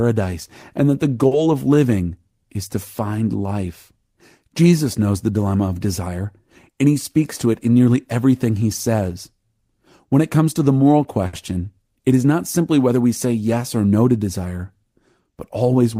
paradise, and that the goal of living is to find life. Jesus knows the dilemma of desire, and he speaks to it in nearly everything he says. When it comes to the moral question, it is not simply whether we say yes or no to desire, but always